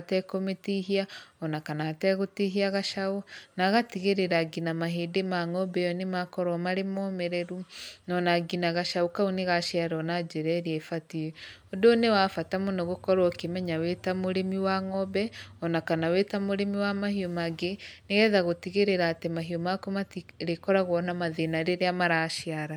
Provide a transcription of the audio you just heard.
etekũmĩtihia ona kana etegũtihia gacaũ. Na agatigĩrĩra ngina mahĩndĩ ma ng'ombe ĩyo nĩmakorwo marĩ momĩrĩru, no ona ngina gacau kau nĩgaciarwo na njĩra ĩrĩa ĩbatiĩ. Ũndũ ũyũ nĩ wa bata mũno gũkorwo ũkĩmenya wĩta mũrĩmi wa ng'ombe ona kana wĩmũrĩmi wa mahiũ mangĩ. Nĩgetha gũtigĩrĩra atĩ mahiũ maku matirĩkoragwo na mathĩna rĩrĩa maraciara.